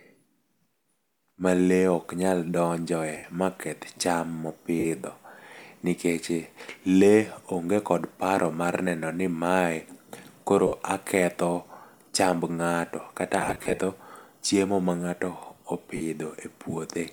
ma lee ok nyal donjoe maketh cham mopidho ,nikech lee onge kod paro maer neno ni mae koro aketho chamb ng'ato kata aketho chiemo mang'ato opidho e puothe.